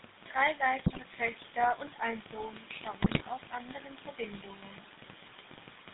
Drei weitere Töchter und ein Sohn stammen aus anderen Verbindungen.